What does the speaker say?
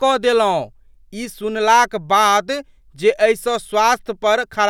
कऽ देलहुँ ई सुनला क बाद जे एहिसँ स्वास्थ्य पर